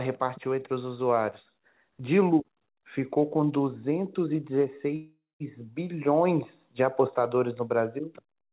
repartiu entre os usuários. Dilu ficou com 216 bilhões de apostadores no Brasil.